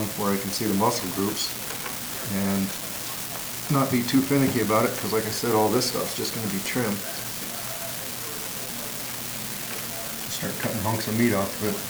where I can see the muscle groups and not be too finicky about it because like I said all this stuff's just going to be trim. Just start cutting hunks of meat off of it